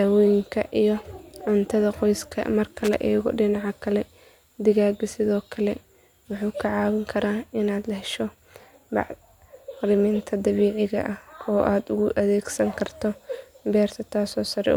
daawooyinka iyo cuntada qoyska marka la eego dhinaca kale digaagu sidoo kale wuxuu kaa caawin karaa inaad hesho bacriminta dabiiciga ah oo aad ugu adeegsan karto beerta taasoo sare